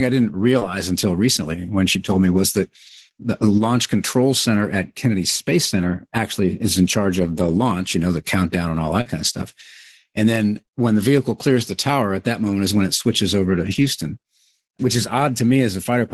I didn't realize until recently when she told me was that the launch control center at Kennedy Space Center actually is in charge of the launch, you know, the countdown and all that kind of stuff. And then when the vehicle clears the tower, at that moment is when it switches over to Houston which is odd to me as a fighter